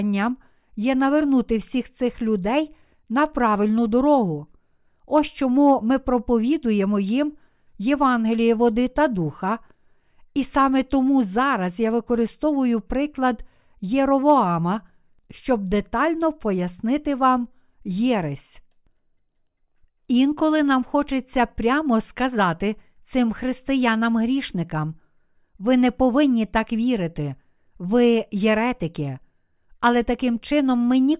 є навернути всіх цих людей на правильну дорогу. Ось чому ми проповідуємо їм Євангеліє води та духа. І саме тому зараз я використовую приклад Єровоама, щоб детально пояснити вам Єресь. Інколи нам хочеться прямо сказати цим християнам-грішникам, ви не повинні так вірити, ви єретики, але таким чином ми